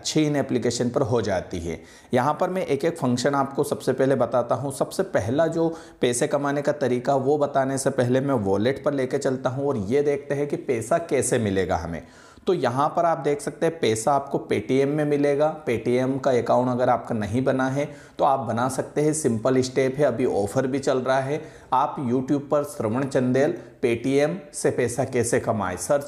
अच्छी इन एप्लीकेशन पर हो जाती है यहाँ पर मैं एक एक फंक्शन आपको सबसे पहले बताता हूँ सबसे पहला जो पैसे कमाने का तरीका वो बताने से पहले मैं वॉलेट पर लेकर चलता हूँ और ये देखते हैं कि पैसा कैसे मिलेगा हमें तो यहाँ पर आप देख सकते हैं पैसा आपको पेटीएम में मिलेगा पेटीएम का अकाउंट अगर आपका नहीं बना है तो आप बना सकते हैं सिंपल स्टेप है अभी ऑफर भी चल रहा है आप यूट्यूब पर श्रवण चंदेल पेटीएम से पैसा कैसे कमाए सर्च